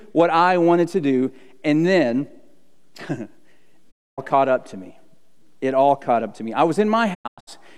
what I wanted to do, and then caught up to me. It all caught up to me. I was in my house